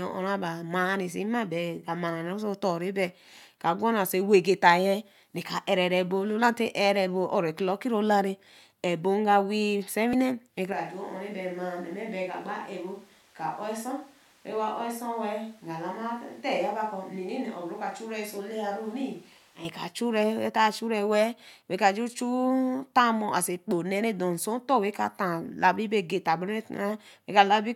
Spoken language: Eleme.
neeh ũr raba mani we si mar we bi ka mar roso otor rebi ɛka gwa oso ɛro gita yii reka ɛ'ra ebo alola nti re-ebo-oh o'ro clocki ro lari aebo we ka wii sewinee we kra ju un rebi mar we de. mabi reka agba ebo ka orgõnh tiwa o'sonh wel nga lama ate yeba kɔ̃ nene a õo bro ka churi oso lai-h ayii ka churi we te a chui wel we ka ju otamoh as a ɛkponɛ nedorsiotor we ka tu labi be agita bro nou we ka labi